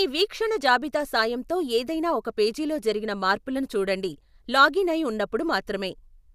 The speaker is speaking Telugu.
వీక్షణ జాబితా సాయంతో ఏదైనా ఒక పేజీ లో జరిగిన మార్పులను చూడండి లాగిన్ అయి ఉన్నపుడు మాత్రమే.